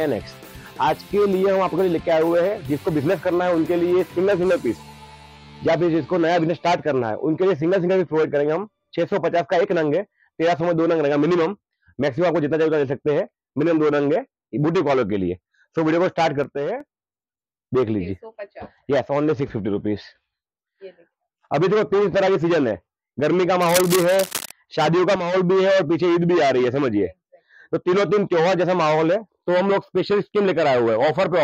NX आज के लिए हम आपके लिए लेके आए हुए हैं जिसको बिजनेस करना है उनके लिए सिंगल सिंगल पीस या फिर जिसको नया बिजनेस स्टार्ट करना है उनके लिए सिंगल सिंगल पीस प्रोवाइड करेंगे हम छह का एक नंग है तेरह सौ में दो नंग रहेगा मिनिमम मैक्सिमम आपको जितना चाहिए दे सकते हैं मिनिमम दो नंग है बूटी कॉलर के लिए सो वीडियो को स्टार्ट करते हैं देख लीजिए yes only six fifty rupees अभी देखो तीन तरह की सीजन है गर्मी का माहौल भी है शादियों का माहौल भी है और पीछे ईद भी आ रही है समझिए तो तीनों तीन त्योहार जैसा माहौल है तो हम लोग स्पेशल स्कीम लेकर आए हुए हैं ऑफर पे